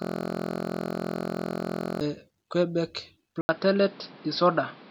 e Quebec platelet disorder?